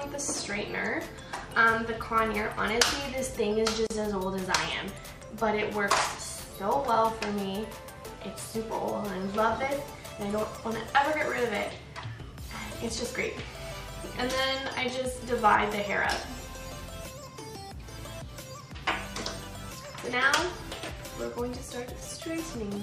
in with the straightener, um, the Conair. Honestly, this thing is just as old as I am, but it works so well for me. It's super old and I love it, and I don't wanna ever get rid of it. It's just great. And then I just divide the hair up.